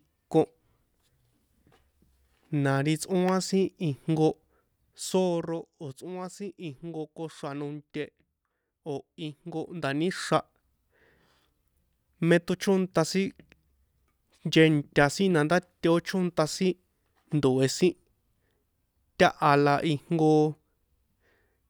ikon na ri tsꞌóan sin ri ijnko zoorro o̱ tsꞌóan sin ijnko koxra̱ nonte o̱ ijnko ndáníxra̱ mé teóchonta sin nchenta sin nandá teochónta sin ndoe̱ sin taha la ijnko